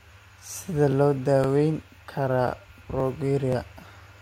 Sidee loo daweyn karaa progeria?